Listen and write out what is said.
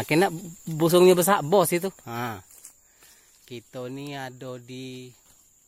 kena busungnya besar bos itu. Nah. Kita ni ada di